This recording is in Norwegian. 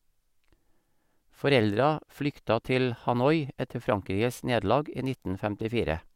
Foreldra flykta til Hanoi etter Frankrikes nederlag i 1954.